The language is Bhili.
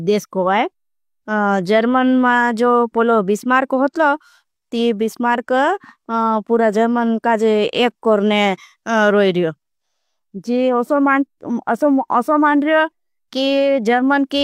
देश को बाये जर्मन मां जो पोलो। विश्मार को होतलो ती विश्मार का पूरा जर्मन काजे। एक करने रोई रियो अशो मां जर्मन की।